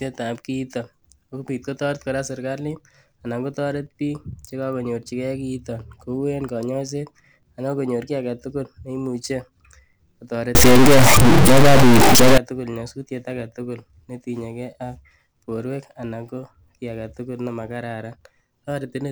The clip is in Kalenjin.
kiiton sikobiit kotoret kora serikalit anan kotoret biik chekokonyorchikee kiiton kouu en konyoiset akonyor kii aketukul neimuche kotoreteng'e yekabit kíi aketukul nyosutyet aketukul netinyekee ak borwek anan ko kii aketukul nemakararan, toreti